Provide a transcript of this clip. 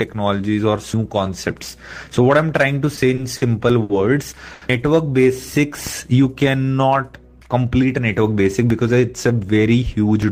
technologies or new concepts. So what I'm trying to say in simple words, network basics, you cannot complete network basic because it's a very huge